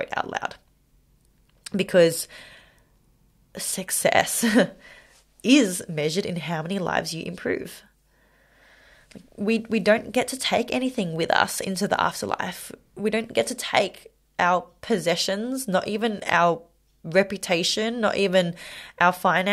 out loud because success is measured in how many lives you improve. We, we don't get to take anything with us into the afterlife. We don't get to take our possessions, not even our reputation, not even our finances